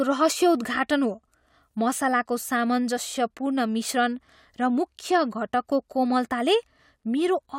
रहस्योद्घाटन हो, मसलाको सामञ्जस्यपूर्ण मिश्रण र मुख्य घटकको कोमलताले मेरो